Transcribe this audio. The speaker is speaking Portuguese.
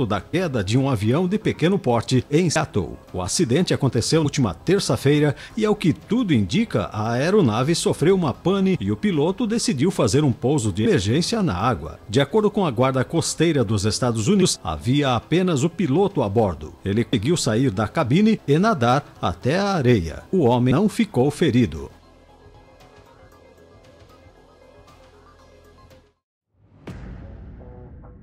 da queda de um avião de pequeno porte em Seattle. O acidente aconteceu última terça-feira e, ao que tudo indica, a aeronave sofreu uma pane e o piloto decidiu fazer um pouso de emergência na água. De acordo com a guarda costeira dos Estados Unidos, havia apenas o piloto a bordo. Ele conseguiu sair da cabine e nadar até a areia. O homem não ficou ferido.